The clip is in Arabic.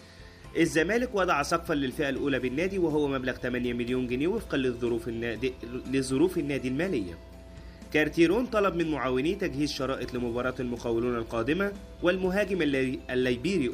الزمالك وضع سقفا للفئة الأولى بالنادي وهو مبلغ 8 مليون جنيه وفقا للظروف النادي لظروف النادي المالية كارتيرون طلب من معاونيه تجهيز شرائط لمباراة المقاولون القادمة والمهاجم الليبيري